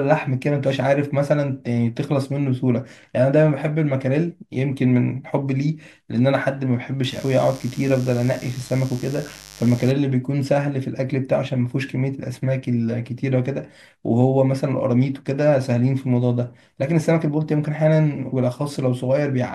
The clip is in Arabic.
اللحم كده مبتبقاش عارف مثلا يعني تخلص منه بسهوله يعني انا دايما بحب المكاريل يمكن من حب ليه لان انا حد ما بحبش قوي اقعد كتير افضل انقي في السمك وكده فالمكاريل اللي بيكون سهل في الاكل بتاعه عشان ما فيهوش كميه الاسماك الكتيره وكده وهو مثلا القراميط وكده سهلين في الموضوع ده لكن السمك البلطي ممكن احيانا وبالاخص لو صغير بيعقدك